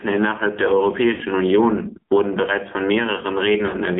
innerhalb der Europäischen Union wurden bereits von mehreren Rednern